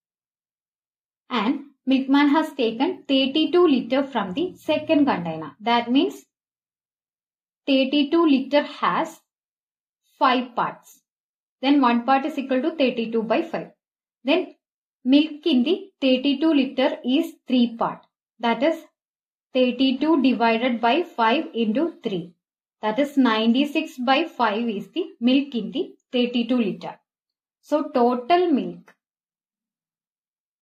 And Milkman has taken 32 liter from the second container. That means 32 liter has 5 parts. Then 1 part is equal to 32 by 5. Then milk in the 32 liter is 3 part. That is 32 divided by 5 into 3. That is 96 by 5 is the milk in the 32 liter. So total milk